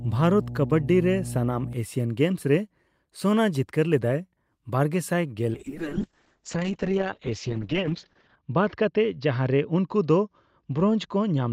ᱵᱷᱟᱨᱚᱛ ᱠᱟᱵᱟᱰᱤ ᱨᱮ ᱥᱟᱱᱟᱢ Asian Games ᱨᱮ ᱥᱳᱱᱟ ᱡᱤᱛᱠᱟᱹᱨ ᱞᱮᱫᱟᱭ, ᱵᱟᱨᱜᱮᱥᱟᱭ ᱜᱮᱞ ᱤᱨᱟᱹᱞ ᱥᱟᱹᱦᱤᱛ ᱨᱮᱭᱟᱜ ᱮᱥᱤᱭᱟᱱ ᱜᱮᱢᱥ ᱵᱟᱫᱽ ᱠᱟᱛᱮ ᱡᱟᱦᱟᱸ ᱨᱮ ᱩᱱᱠᱩ ᱫᱚ ᱵᱨᱳᱱᱡᱽ ᱠᱚ ᱧᱟᱢ